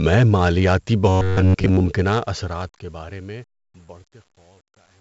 میں مالیاتی بحران کے ممکنہ اثرات کے بارے میں بڑھتے خوف کا